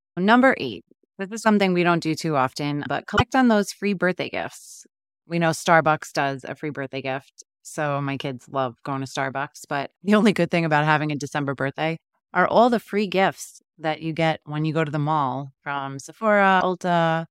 Number eight, this is something we don't do too often, but collect on those free birthday gifts. We know Starbucks does a free birthday gift. So my kids love going to Starbucks. But the only good thing about having a December birthday are all the free gifts that you get when you go to the mall from Sephora, Ulta,